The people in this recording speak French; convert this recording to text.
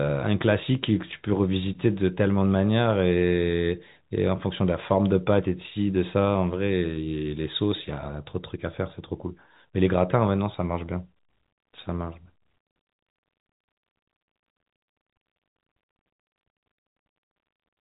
euh, un classique que tu peux revisiter de tellement de manières et, et en fonction de la forme de pâte et de ci, de ça, en vrai, et les sauces, il y a trop de trucs à faire, c'est trop cool. Mais les gratins, ouais, non, ça marche bien. Ça marche.